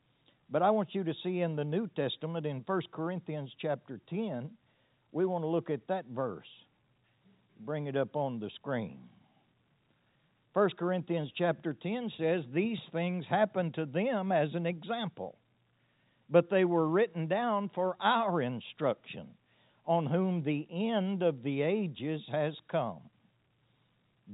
but I want you to see in the New Testament, in 1 Corinthians chapter 10, we want to look at that verse. Bring it up on the screen. 1 Corinthians chapter 10 says, These things happened to them as an example, but they were written down for our instruction, on whom the end of the ages has come.